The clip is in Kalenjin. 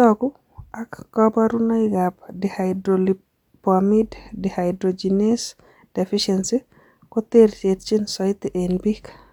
ak kaborunoik ab dihydrolipoamide dehydrogenenase deficiency koterterchin soiti eng biik